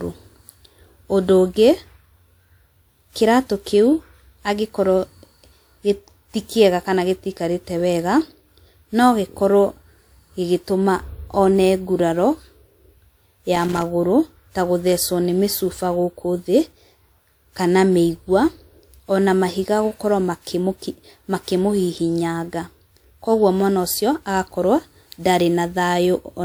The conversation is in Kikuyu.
ũndũ ũngĩ kĩratũ kĩũ angĩkorwo tĩkĩega kana gĩtikarĩte wega no gĩkorwo gĩgĩtũma one ngũraro ya magũrũ ta gũthecwo nĩ macuba gũkũ thĩ, kana mĩigwa ona mahiga gũkorwo makĩmũhihinyanga, kogũo mwana ũcio agakorwo ndarĩ na thayũ